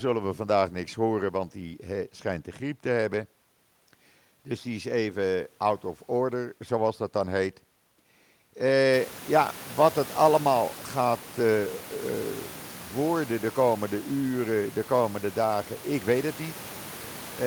zullen we vandaag niks horen, want die schijnt de griep te hebben. Dus die is even out of order, zoals dat dan heet. Eh, ja, wat het allemaal gaat eh, eh, worden de komende uren, de komende dagen, ik weet het niet.